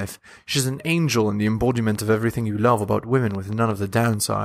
she's an angel and the embodiment of everything you love about women with none of the downsides,